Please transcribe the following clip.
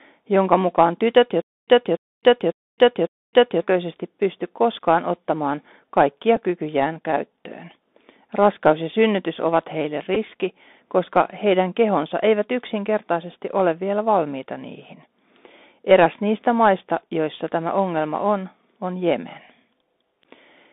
jonka mukaan tytöt, jotka todennäköisesti pysty koskaan ottamaan kaikkia kykyjään käyttöön. Raskaus ja synnytys ovat heille riski, koska heidän kehonsa eivät yksinkertaisesti ole vielä valmiita niihin. Eräs niistä maista, joissa tämä ongelma on, on Jemen.